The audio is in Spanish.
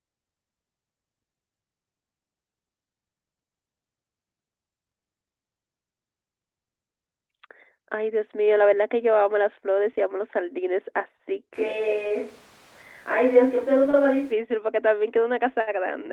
Ay, Dios mío, la verdad que yo amo las flores y amo los jardines, así que Ay, Dios, qué pregunta más difícil, porque también quiero una casa grande.